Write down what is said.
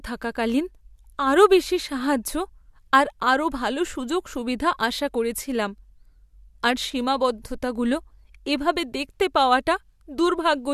থাকাকালীন আরও বেশি সাহায্য আর আরও ভালো সুযোগসুবিধা আশা করেছিলাম, আর সীমাবদ্ধতাগুলো এভাবে দেখতে পাওয়াটা দুর্ভাগ্যজনক।